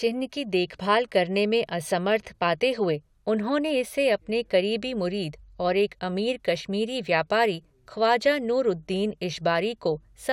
चिह्न की देखभाल करने में असमर्थ पाते हुए, उन्होंने इसे अपने करीबी मुरीद और एक अमीर कश्मीरी व्यापारी ख्वाजा नूर उद दीन इशबारी को